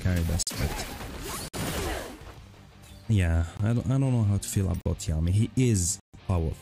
carried us, but... Yeah, I don't, I don't know how to feel about Yami. He is powerful,